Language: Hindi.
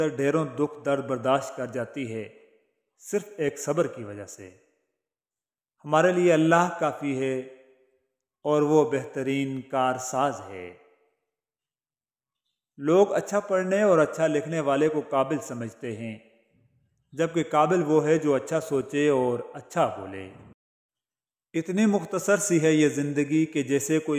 ढेरों दुख दर्द बर्दाश्त कर जाती है सिर्फ एक सब्र की वजह से हमारे लिए अल्लाह काफ़ी है और वो बेहतरीन कारसाज है लोग अच्छा पढ़ने और अच्छा लिखने वाले को काबिल समझते हैं जबकि काबिल वो है जो अच्छा सोचे और अच्छा बोले इतनी मुख्तसर सी है ये ज़िंदगी कि जैसे कोई